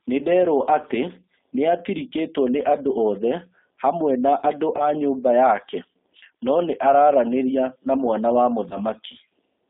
Nĩnderwo atĩ nĩatirikĩtwo nĩ andũothe hamwe na andũa nyũmba yake, no araranĩria na mwana wa mũthamaki.